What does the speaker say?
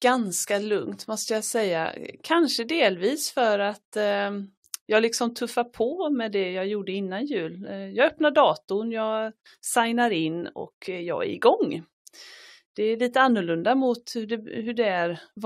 ganska lugnt måste jag säga. Kanske delvis för att eh, jag liksom tuffar på med det jag gjorde innan jul. Eh, jag öppnar datorn, jag signar in och eh, jag är igång det är lite annorlunda mot hur det, hur det, är